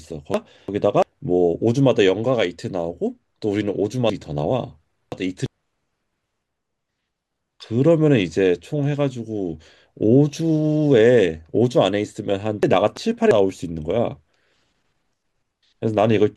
있어. 거기다가 뭐 5주마다 연가가 이틀 나오고 또 우리는 5주마다 이틀이 더 나와. 그러면은 이제 총 해가지고 5주에 5주 안에 있으면 한 7, 8일 나갔다 올 수 있는 거야. 그래서 나는 이걸